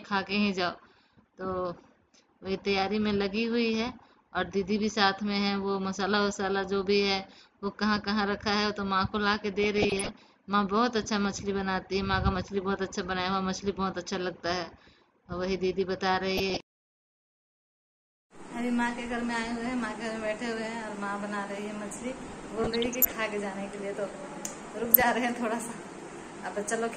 खा के ही जाओ तो वही तैयारी में लगी हुई है और दीदी भी साथ में है वो मसाला वसाला जो भी है वो कहाँ कहाँ रखा है वो तो माँ को ला के दे रही है माँ बहुत अच्छा मछली बनाती है माँ का मछली बहुत अच्छा बनाया हुआ मछली बहुत अच्छा लगता है वही दीदी बता रही है अभी माँ के घर में आए हुए हैं माँ के घर में बैठे हुए हैं और माँ बना रही है मछली बोल रही है कि खा के जाने के लिए तो रुक जा रहे हैं थोड़ा सा अब बच्चा लोग